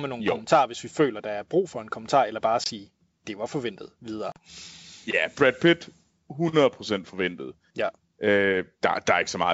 med nogle jo. kommentarer, hvis vi føler, der er brug for en kommentar, eller bare sige, det var forventet videre. Ja, Brad Pitt, 100% forventet. Ja. Æh, øh, der, der er ikke så meget